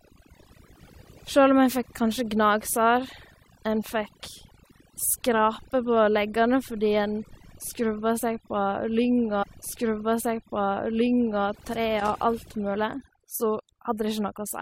Sjøl om en fikk kanskje gnagsår, en fikk skraper på leggene fordi en skrubba seg på lyng og trær og alt mulig, så hadde det ikke noe å si.